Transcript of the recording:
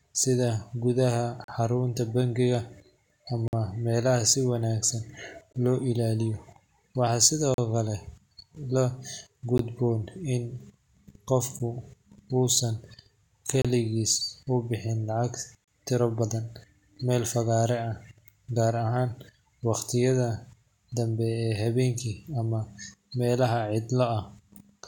sida gudaha xarunta bangiga ama meelaha si wanaagsan loo ilaaliyo. Waxaa sidoo kale la gudboon in qofku uusan kaligiis u bixin lacag tiro badan meel fagaare ah, gaar ahaan waqtiyada dambe ee habeenkii ama meelaha cidlo ah.